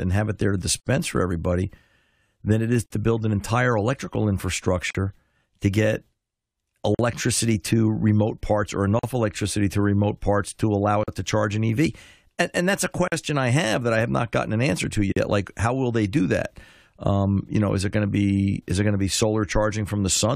and have it there to dispense for everybody than it is to build an entire electrical infrastructure to get electricity to remote parts or enough electricity to remote parts to allow it to charge an EV. And, and that's a question I have that I have not gotten an answer to yet. Like, how will they do that? Um, you know, is it going to be is it going to be solar charging from the sun